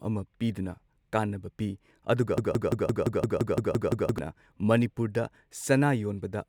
ꯑꯃ ꯄꯤꯗꯨꯅ ꯀꯥꯟꯅꯕ ꯄꯤ ꯑꯗꯨꯒ ꯃꯅꯤꯄꯨꯔꯗ ꯁꯅꯥ ꯌꯣꯟꯕꯗ